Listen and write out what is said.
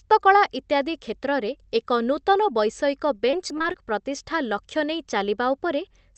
ହସ୍ତକଳା ଇତ୍ୟାଦି କ୍ଷେତ୍ରରେ ଏକ ନୂତନ ବୈଷୟିକ ବେଞ୍ଚମାର୍କ୍ ପ୍ରତିଷ୍ଠା ଲକ୍ଷ୍ୟ ନେଇ ଚାଲିବା ଉପରେ